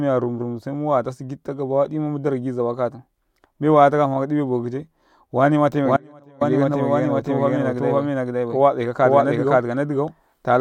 meya rumdum se muwa yatasi giɗta gaba wadi mudarka gi zaba katun gaba wadi mudarka gi zaba katun me waya takaya kuma ka dibe baka kicai. Wanema te makeka hnabai tafa mu na gida iba ka tiga eka katika nadi kau. Tala